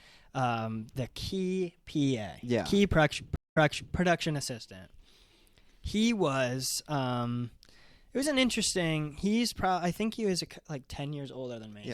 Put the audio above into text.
um, the key PA, yeah. key production, production assistant. He was. Um, it was an interesting. He's probably. I think he was a, like ten years older than me. Yeah.